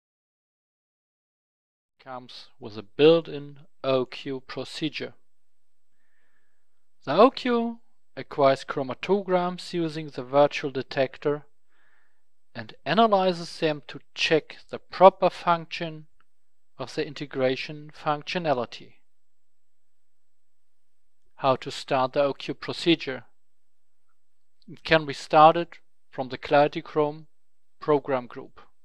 ClarityChrom comes with a built-in OQ procedure. The OQ acquires chromatograms using the virtual detector and analyzes them to check the proper function of the integration functionality. How to start the OQ procedure can be started from the ClarityChrom program group.